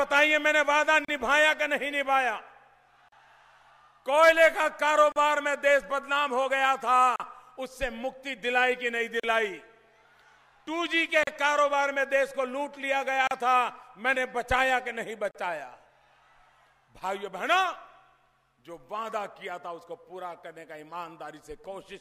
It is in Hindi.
बताइए मैंने वादा निभाया कि नहीं निभाया कोयले का कारोबार में देश बदनाम हो गया था उससे मुक्ति दिलाई कि नहीं दिलाई 2G के कारोबार में देश को लूट लिया गया था मैंने बचाया कि नहीं बचाया भाइयों बहनों जो वादा किया था उसको पूरा करने का ईमानदारी से कोशिश